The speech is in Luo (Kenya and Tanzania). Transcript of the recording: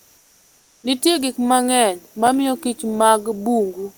Nitie gik mang'eny mamiyo kich mag bungu